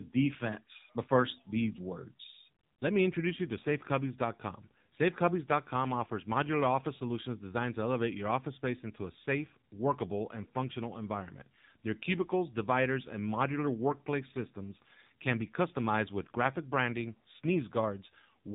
defense. But first, these words. Let me introduce you to safecubbies.com. Safecubbies.com offers modular office solutions designed to elevate your office space into a safe, workable, and functional environment. Their cubicles, dividers, and modular workplace systems can be customized with graphic branding, sneeze guards,